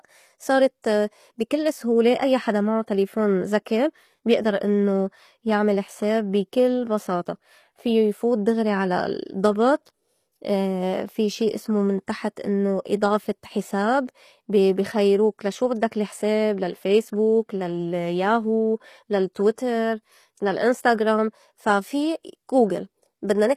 صارت بي كِلْ سهولة أي حدا معو تلفون زكي بيقدر إنّو يعمل حساب بي كل بساطة. فيو يفوت دغري على الضّبط، في شي اسموا من تحت إنّو إضافة حساب بي- بي خيروك لا شو بدّك الحساب للفايسبوك، للياهو، للتويتر، للإنستغرام، فا في غوغل بدنا